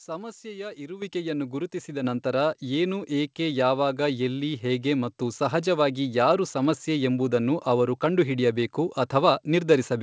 ಸಮಸ್ಯೆಯ ಇರುವಿಕೆಯನ್ನು ಗುರುತಿಸಿದ ನಂತರ ಏನು ಏಕೆ ಯಾವಾಗ ಎಲ್ಲಿ ಹೇಗೆ ಮತ್ತು ಸಹಜವಾಗಿ ಯಾರು ಸಮಸ್ಯೆ ಎಂಬುದನ್ನು ಅವರು ಕಂಡುಹಿಡಿಯಬೇಕು ಅಥವಾ ನಿರ್ಧರಿಸಬೇಕು.